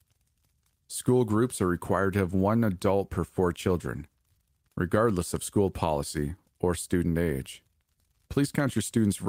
School groups are required to have one adult per four children, regardless of school policy or student age. Please count your students